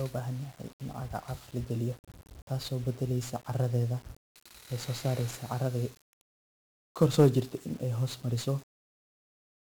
loo baahan yahay in cagaf-cagaf la geliyo, taas oo beddesho carradeeda, ee soo saarto carradii kor u soo jirtay in ay hoos mariso.